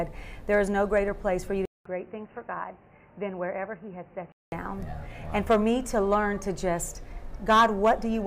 there is no greater place for you to do great things for God than wherever He has set you down. Yeah. Wow. And for me to learn to just, God, what do you